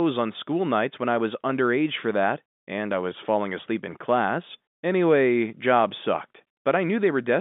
on school nights when I was underage for that, and I was falling asleep in class. Anyway, job sucked. But I knew they were